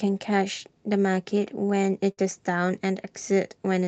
can catch the market when IT is down and exit when